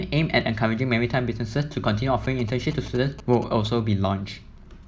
aimed at encouraging maritime businesses to continue offering internships to students will also be launch